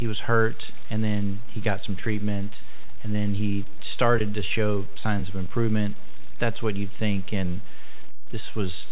he was hurt, and then he got some treatment, and then he started to show signs of improvement. That's what you'd think, and this was